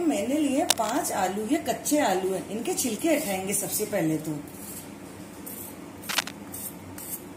मैंने लिए पांच आलू ये कच्चे आलू हैं इनके छिलके हटाएंगे सबसे पहले तो